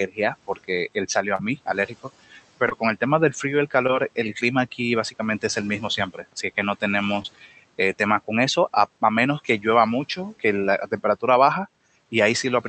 alergia, porque él salió a mí alérgico, pero con el tema del frío y el calor, el clima aquí básicamente es el mismo siempre, así que no tenemos eh, tema con eso, a, a menos que llueva mucho, que la temperatura baja, y ahí sí lo